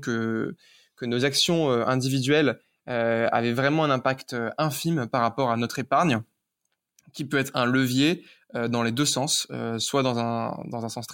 que, que nos actions euh, individuelles euh, avaient vraiment un impact euh, infime par rapport à notre épargne qui peut être un levier euh, dans les deux sens, euh, soit dans un, dans un sens très